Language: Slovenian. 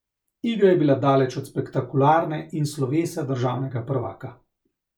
Igra je bila daleč od spektakularne in slovesa državnega prvaka.